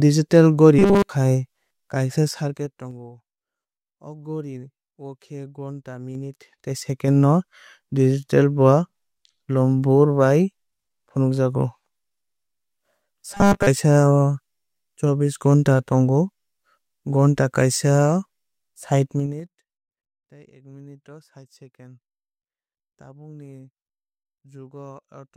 Digital gorio khai kaisa circuit tongo. O gori o khe gonta munute tei second no digit ba lombor bai phunukjago. Sal kaisa o chobbish gonta tongo gonta kaisa o sait minute tei ek minute o sait second. Tabuk ni jugo